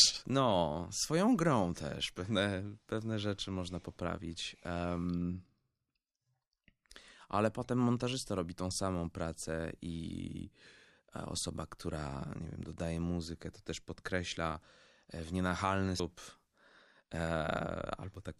No, swoją grą też. Pewne, pewne rzeczy można poprawić. Um, ale potem montażysta robi tą samą pracę i e, osoba, która, nie wiem, dodaje muzykę, to też podkreśla e, w nienachalny sposób, e, albo tak